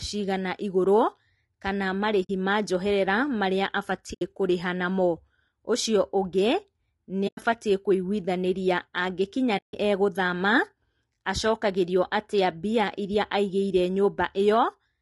cigana igũrũ, kana marĩhi ma njoherera marĩa abatiĩ kũrĩha namo. Ũcio ũngĩ, ni abatiĩ kũigwithanĩria angikinya egũthama acokagĩrio atĩa mbia iria aigĩire nyũmba ĩyo,